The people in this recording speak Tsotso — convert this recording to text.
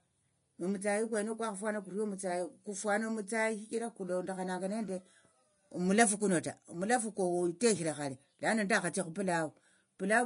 omutsayi kwenoko kwakhafwana kurio omutsayi kufwana omutsayi shichira okhulondokhananga nende omulafu kuno ta omulafu kwo oteshere khale lano ndakhatsia khupilau pilau